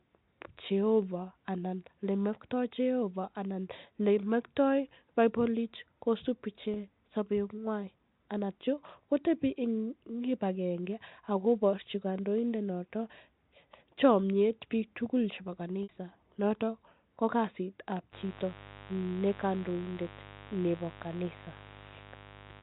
jehova anan ole moktoi jehova anan olemoktoi bibolit kosub ichek sobei kwai anan kotebi eng kibagenge akoborji kandoinde notok chomiet bik tugul chebo kanisa notok ko kasitab chito ne kandoindet nebo kanisa